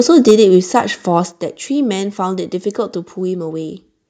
also did IT with such force that three men found IT difficult to pull him away